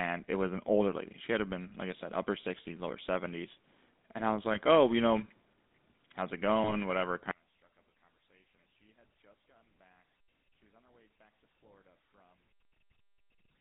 And it was an older lady. She had been, like I said, upper 60s, lower 70s. And I was like, oh, you know, how's it going? Whatever. Kind of struck up a conversation. And she had just gotten back. She was on her way back to Florida from